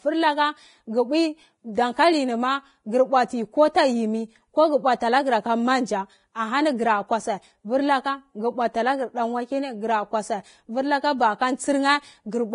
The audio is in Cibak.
vur laka ga bwi dankali ni ma gar bwati ko ata yumi ko ga bwati nagari aka manja ahani gara kwaseh vur kka ga bwati lagar danwakeh ni ga bwati nagari gara kwaseh vur kka ba aka ntsiri neh gar